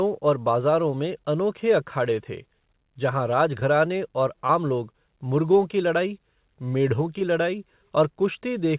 और बाजारों में अनोखे अखाड़े थे, जहाँ राजघराने और आम लोग मुर्गों की लड़ाई, मेढ़ों की लड़ाई और कुश्ती